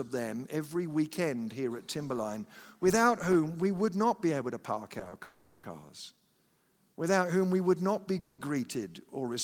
of them every weekend here at Timberline, without whom we would not be able to park our cars, without whom we would not be greeted or